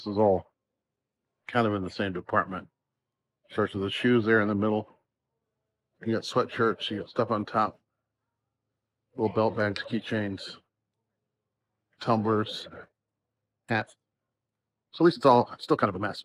is all kind of in the same department. Starts with the shoes there in the middle. You got sweatshirts. You got stuff on top. Little belt bags, keychains, tumblers, hats. So at least it's all it's still kind of a mess,